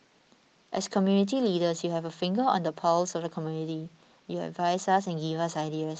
as community leaders you have a finger on the pulse of the community you advise us and give us ideas